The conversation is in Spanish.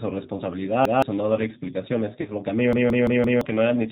eso, responsabilidades o no dar explicaciones, que lo que a mí me molestaba, ¿no? Que no era ni